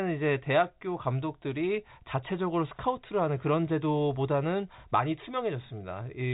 이제 대학교 감독들이 자체적으로 스카우트를 하는 그런 제도보다는 많이 투명해졌습니다. 이